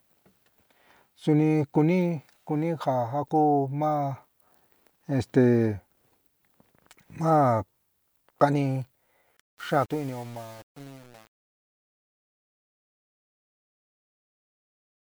Suni kuni kuni ja ja koó ma este ja kani xaán tu inɨo ma suni ma ma sa'a nteva'á xaántu suni kuni ja ja kuni